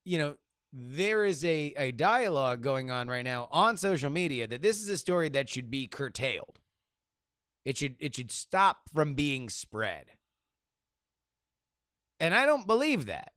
you know, there is a, a dialogue going on right now on social media that this is a story that should be curtailed. It should it should stop from being spread. And I don't believe that.